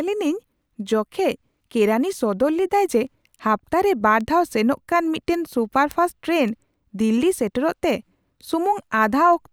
ᱞᱤᱱᱟᱹᱧ ᱡᱚᱠᱷᱮᱡ ᱠᱮᱨᱟᱱᱤ ᱥᱚᱫᱚᱨ ᱞᱮᱫᱟᱭ ᱡᱮ ᱦᱟᱯᱛᱟᱨᱮ ᱵᱟᱨ ᱫᱷᱟᱣ ᱥᱮᱱᱚᱜ ᱠᱟᱱ ᱢᱤᱫᱴᱟᱝ ᱥᱩᱯᱟᱨ ᱯᱷᱟᱥᱴ ᱴᱨᱮᱱ ᱫᱤᱞᱞᱤ ᱥᱮᱴᱮᱨᱚᱜ ᱛᱮ ᱥᱩᱢᱩᱝ ᱟᱫᱷᱟ ᱚᱠᱛᱚᱭ